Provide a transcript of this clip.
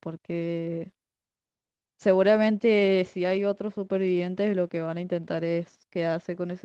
porque seguramente si hay otros supervivientes, lo que van a intentar es quedarse con ese